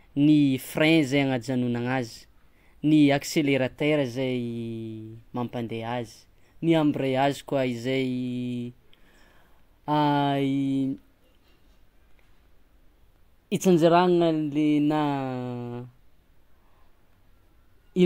ny frein ay agnajanonagna azy, ny accélerateur zay mampandaiha azy, ny ambraillage koa izay itsanjeragna an'ile na